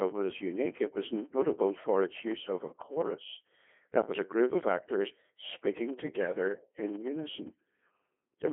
was unique. It was notable for its use of a chorus, that was a group of actors speaking together in unison. It